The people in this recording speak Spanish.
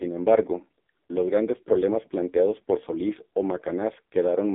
embargo, "los grandes problemas planteados por Solís o Macanaz quedaron